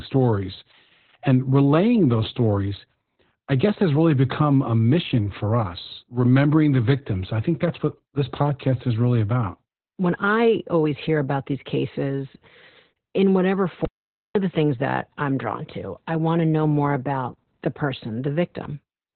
stories. And relaying those stories, I guess, has really become a mission for us, remembering the victims. I think that's what this podcast is really about. When I always hear about these cases, in whatever form, the things that I'm drawn to. I want to know more about the person, the victim.